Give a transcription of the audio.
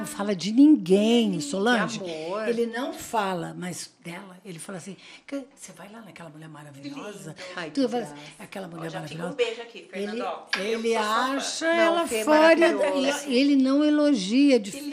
não fala de ninguém, Solange. Amor. Ele não fala, mas dela, ele fala assim, você vai lá naquela mulher maravilhosa? Ai, tu vai, aquela mulher Ó, maravilhosa. um beijo aqui, Fernando. Ele, ele acha não, ela fora, ele não elogia de